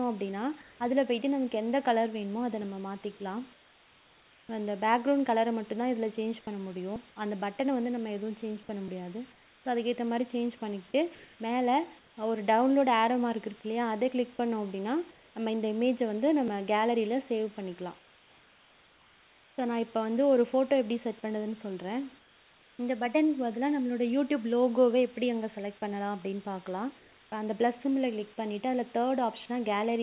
அப்படின்னா அதில் போயிட்டு நமக்கு எந்த கலர் வேணுமோ அதை நம்ம மாற்றிக்கலாம் அந்த பேக்ரவுண்ட் கலரை மட்டும்தான் இதில் சேஞ்ச் பண்ண முடியும் அந்த பட்டனை வந்து நம்ம எதுவும் சேஞ்ச் பண்ண முடியாது ஸோ அதுக்கேற்ற மாதிரி சேஞ்ச் பண்ணிக்கிட்டு மேலே ஒரு டவுன்லோட் ஆரோ மார்க் இருக்கு இல்லையா அதை கிளிக் பண்ணோம் அப்படின்னா நம்ம இந்த இமேஜை வந்து நம்ம கேலரியில் சேவ் பண்ணிக்கலாம் ஸோ நான் இப்போ வந்து ஒரு ஃபோட்டோ எப்படி செட் பண்ணுறதுன்னு சொல்கிறேன் இந்த பட்டனுக்கு பதிலாக நம்மளோட யூடியூப் லோகோவை எப்படி அங்கே செலக்ட் பண்ணலாம் அப்படின்னு பார்க்கலாம் இப்போ அந்த ப்ளஸ் சிம்மில் கிளிக் பண்ணிவிட்டு அதில் தேர்ட் ஆப்ஷனாக கேலரி